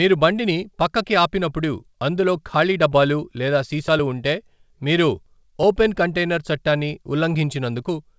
మీరు బండిని పక్కకి ఆపినప్పుడు, అందులో ఖాళీ డబ్బాలు లేదా సీసాలు ఉంటే, మీరు ఓపెన్ కంటైనర్ చట్టాన్ని ఉల్లంఘించినందుకు